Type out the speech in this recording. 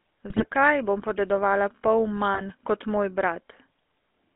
Zakaj bom podedovala pol manj kot moj brat?